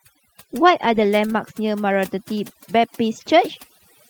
what are the landmarks near Maranatha Baptist Church